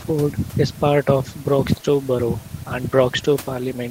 is part of Broxtowe Borough and the Broxtowe Parliamentary